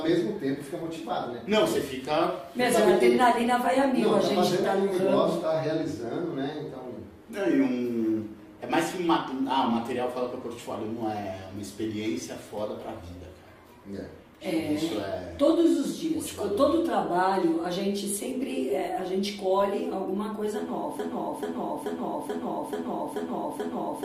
mesmo tempo fica motivado, né? Não, você fica. mas a adrenalina vai a mil, não, a tá gente está um negócio, está realizando, né? Então. Não, e um. É mais que um ah, o material fala para o portfólio, não é uma experiência foda para a vida, cara. É. é. Isso é todos os dias, motivador. todo trabalho, a gente sempre é, a gente colhe alguma coisa nova,